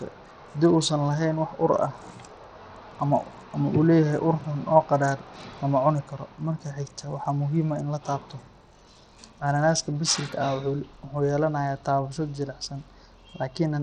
Haddii uusan lahayn wax ur ah ama uu leeyahay ur xun oo qadhaadh, lama cuni karo. Marka xigta, waxaa muhiim ah in la taabto; cananaska bisil ah wuxuu yeelanayaa taabasho jilicsan laakiin aan